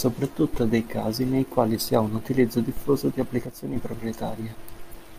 soprattutto dei casi nei quali si ha un utilizzo diffuso di applicazioni proprietarie.